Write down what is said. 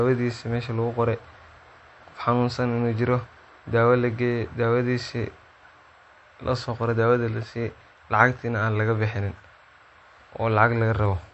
ladawadhisa mesha luguqoray qof xanunsan majiro dawa lagey dawa tiisi losoqoro dawadhi lasii lacagtini an lagabixin oo lacag lagarabo.